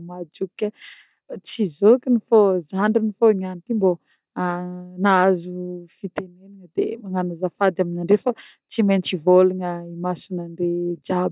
mamahajoky ke, tsy zokiny fô zandriny fô niany ty mbô nahazo fitenegnana de magnano azafady aminandre fô tsy mentsy hivôlagna imasonandreo jiaby